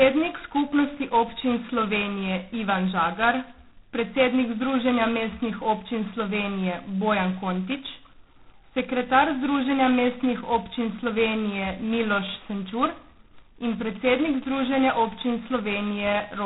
Predsednik Skupnosti občin Slovenije Ivan Žagar, predsednik Združenja mestnih občin Slovenije Bojan Kontič, sekretar Združenja mestnih občin Slovenije Miloš Senčur in predsednik Združenja občin Slovenije